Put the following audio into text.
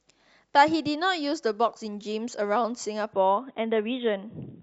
but he did not use to box in gyms around Singapore and the region